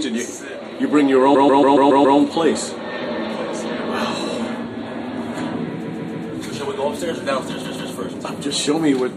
and you you bring your own place. upstairs or downstairs first? Uh, just show me what,